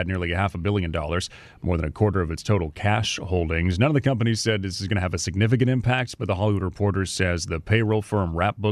nearly a half a billion dollars, more than a quarter of its total cash holdings. None of the companies said this is going to have a significant impact, but the Hollywood Reporter says the payroll firm Wrapbook